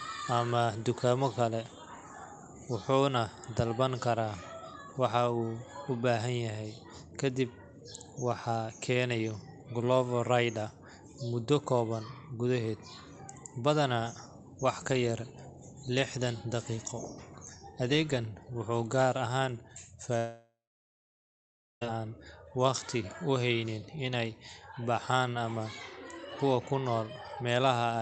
ama dukaamo kale, wuxuuna dalban karaa waxa uu u baahanyahay, kadibna waxaa keenaya Glovo rider muddo kooban gudaheed, badanaa wax ka yar lixdan daqiiqo. Adeeggan wuxuu gaar ahaan faa’iido aan waqti u haynin inay baxaan ama kuwa ku nool meelaha